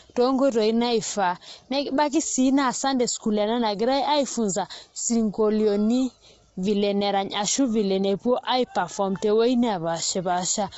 toonkoitoi naifaa nebaiki sii naa Sunday school ena nagirai aifunza isinkolioiti vile nerany ashu vile nepuo duo aiperform toowuejitin naapaasha